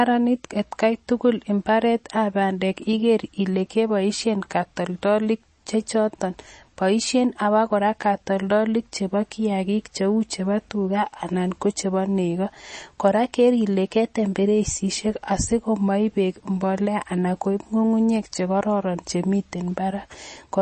etkai tugul en mbaretab bandek iger ile keboisien kotoldolik chechoton. Boisien aba kora katoldolik chebo kiyagik cheu chebo tuga anan ko chebo nego. Kora ker ile ketem mbereisishek asigo maib beek mbolea anan koib ng'ung'unyek che kororon chemiten mbarak.